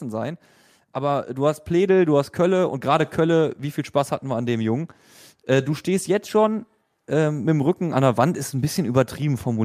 sein. Aber du hast Pledel, du hast Kölle und gerade Kölle, wie viel Spaß hatten wir an dem Jungen? Äh, du stehst jetzt schon ähm, mit dem Rücken an der Wand, ist ein bisschen übertrieben formuliert,